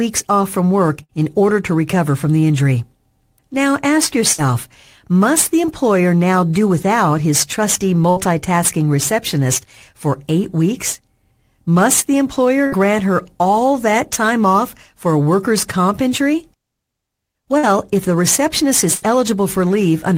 weeks off from work in order to recover from the injury. Now ask yourself, must the employer now do without his trusty multitasking receptionist for eight weeks? must the employer grant her all that time off for a workers' comp injury? Well, if the receptionist is eligible for leave under